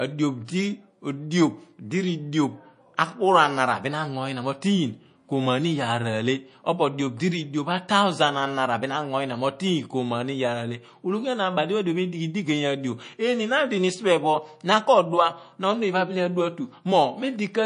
adiop di ridiop akpuru a nara bin ango inṉa mo tieen koomaani iyaar a leeh. O̱bo̱ diop dire diop a thousan nara bin ango nyina mo tii̱n koom ma ni iyaar bin aleh. Odoghi a na abaal mo adio pho adiphe edighi diigey adio eeni na odini siphe pho na koodua, onoo̱n oye mabile a tu mo moopho me dikah